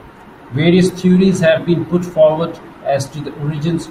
Various theories have been put forward as to the origins